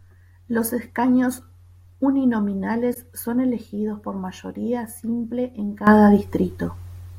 Los escaños uninominales son elegidos por mayoría simple en cada distrito.